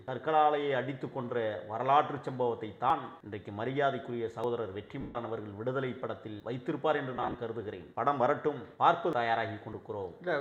கற்களாலையை அடித்து கொன்ற வரலாற்று சம்பவத்தை தான் இன்றைக்கு மரியாதைக்குரிய சகோதரர் வெற்றிமாறன் அவர்கள் விடுதலை படத்தில் வைத்திருப்பார் என்று நான் கருதுகிறேன் படம் வரட்டும் பார்ப்பதற்கு தயாராகி கொண்டிருக்கிறோம்